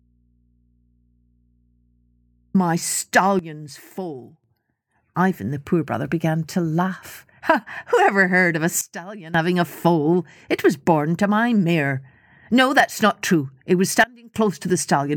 my stallion's foal. Ivan, the poor brother, began to laugh. Ha! Whoever heard of a stallion having a foal? It was born to my mare. No, that's not true. It was standing close to the stallion,